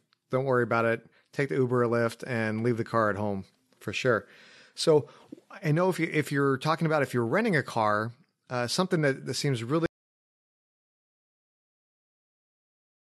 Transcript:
Don't worry about it take the Uber or Lyft and leave the car at home for sure. So I know if you if you're talking about if you're renting a car, uh, something that, that seems really